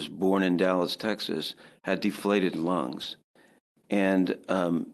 born in Dallas, Texas, had deflated lungs, and um,